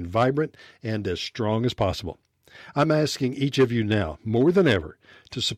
vibrant and as strong as possible. I'm asking each of you now, more than ever, to